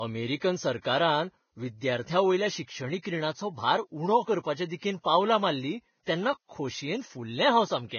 American सरकारान विद्यार्थ्यांवयल्या शिक्षणीक रीणाचो भार उणो करपाचे दिकेन पावलां मारलीं तेन्ना खोशयेन फुल्लें हांव सामकें.